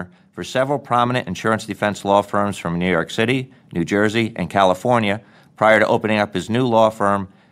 for several prominent insurance defense law firms from New York City, New Jersey, and California prior to opening up his new law firm,